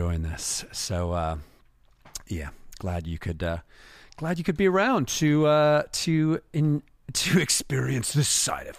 enjoying this. So, uh, yeah, glad you could, uh, glad you could be around to uh, to in to experience the side